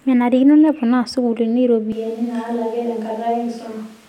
Menarikino neponaa sukuulini iropiani naalaki tenkaraki enkisuma